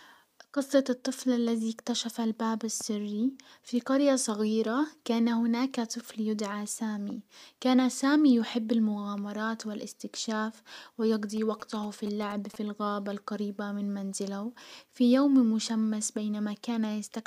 قصة الطفل الزي اكتشف الباب السري، في قرية صغيرة كان هناك طفل يدعى سامي. كان سامي يحب المغامرات والاستكشاف ويقضي وقته في اللعب في الغابة القريبة من منزله. في يوم مشمس بينما كان يستكشف